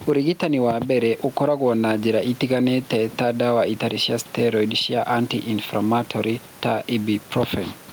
Ũrigitani wa mbere ũkoragwo na njĩra itiganĩte ta ndawa itarĩ cia steroid cia anti inflammatory ta Ibuprofen.